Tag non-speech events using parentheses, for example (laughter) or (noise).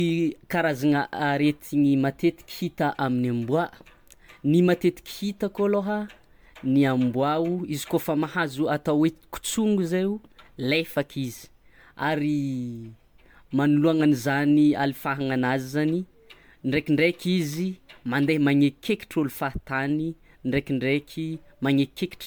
(hesitation) karazagna aretigny matetiky hita amin'ny amboà; ny matetiky hitako alohà: ny amboào izy koafa mahazo atao hoe kotsongo zay o, lefaka izy ary (hesitation) manoloagnan'izany (hesitation) alifahagnanazy zany (noise) ndraikindraiky izy mandaiha magnekikekitry ôlo fahatany, ndraikindraiky magnekikekitry